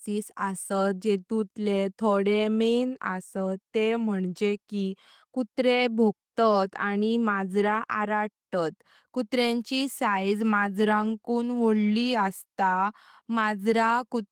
असत जेतुटले थोडे मेन असत ते मुण्जे की कुत्रे भोकतात आनी माजरा आरडतात। कुर्तांची साइज माजराकूं वडली अस्तां। माजरा